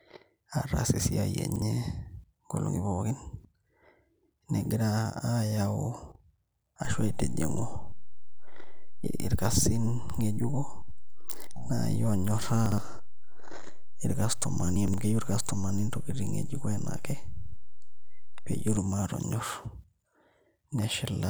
ataas esiai enye nkolong'i pookin enegira ayau ashu aitijing'u irkasin ng'ejuko naaji onyorraa irkastomani amu keyieu irkastomani intokiting e jiko einake peyie etum atonyorr neshilaa